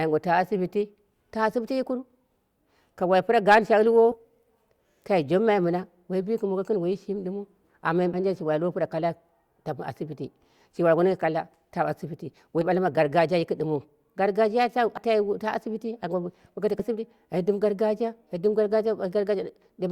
ai ngwai ta ashibiti, ta ashibiti yikiru ka wai pɨra gaan shayɨlwo kai jaɓɨmai mɨma woi bikɨmongo gɨn woiti shimi ɗim mɨu amma ɓanje shi wai lo pɨra kalla tapi ashibiti shi wai wunduwoi kalla tawu ashibiti woi ɓala ma gargajiya yiki ɗɨmɨu, garajiyai tang atai ta ashibiti aingwa boko tako ashibitiyi aingwa dɨm gargajiya gargajiya yayi dembe